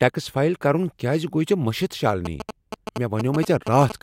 Tax file کرُن كیازِ گوے ژے٘ مشِتھ شالنی ؟ مے٘ ووٚنِیومٕے ژے٘ راتھ